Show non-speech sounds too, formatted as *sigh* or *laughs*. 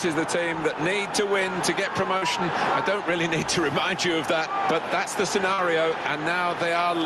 is the team that need to win to get promotion. I don't really need to *laughs* remind you of that, but that's the scenario, and now they are